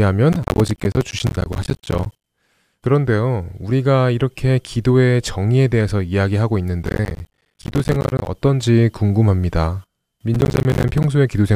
그리하면 아버지께서 주신다고 하셨죠. 그런데요, 우리가 이렇게 기도의 정의에 대해서 이야기하고 있는데, 기도 생활은 어떤지 궁금합니다. 민정자매는 평소에 기도